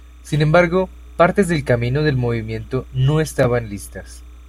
Sin embargo, partes del camino del movimiento no estaban listas.